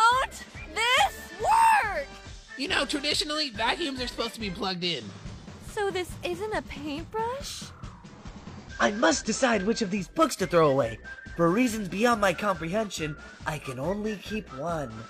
won't this work? You know, traditionally, vacuums are supposed to be plugged in. So this isn't a paintbrush? I must decide which of these books to throw away. For reasons beyond my comprehension, I can only keep one.